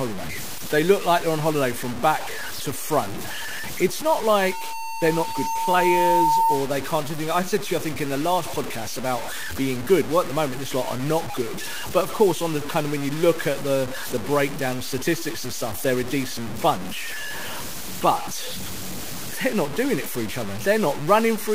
holiday. They look like they're on holiday from back to front. It's not like they're not good players or they can't do things. I said to you, I think in the last podcast about being good. Well, at the moment, this lot are not good. But of course, on the kind of when you look at the the breakdown statistics and stuff, they're a decent bunch. But they're not doing it for each other. They're not running for